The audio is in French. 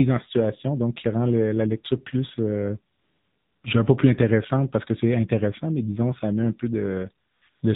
mise en situation, donc qui rend la lecture plus, je dirais pas plus intéressante parce que c'est intéressant, mais disons, ça met un peu de